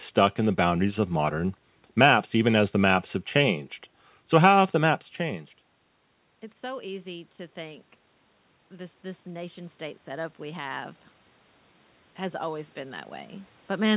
stuck in the boundaries of modern maps, even as the maps have changed. So, how have the maps changed? It's so easy to think this this nation state setup we have has always been that way. But man,